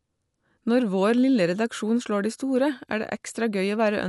Når vår lille redaksjon slår de store, er det ekstra gøy å være